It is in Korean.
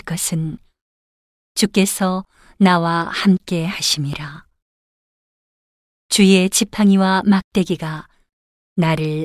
것은 주께서 나와 함께 하심이라. 주의 지팡이와 막대기가 나를